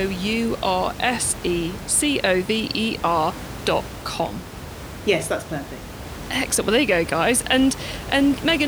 U R S E C O V E R dot com. Yes, that's perfect. Excellent. Well, there you go, guys. And and Megan,